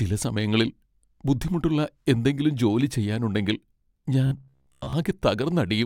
ചില സമയങ്ങളിൽ ബുദ്ധിമുട്ടുള്ള എന്തെങ്കിലും ജോലി ചെയ്യാനുണ്ടെങ്കിൽ ഞാൻ ആകെ തകർന്നടിയും.